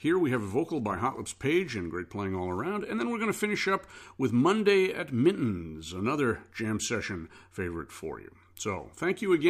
Here we have a vocal by Hot Lips Page and great playing all around. And then we're going to finish up with Monday at Minton's, another jam session favorite for you. So thank you